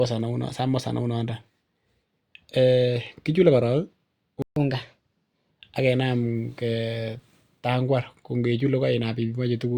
sambusa neunondon um kichule korong unga akenam ketangwar ko ngechule ko keinam ibimonji